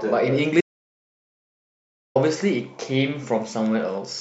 but in English obviously it came from somewhere else